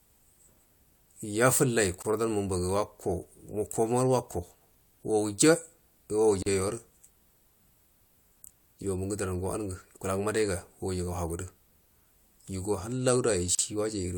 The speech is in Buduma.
yafullai kuradanma mbaga wakko wukko maru wakko wawuja ga wawuja norə yo mungu dərango wanngə yukulagu mbudiga wajuga wahgudə yugo hallado ayishi wajoidu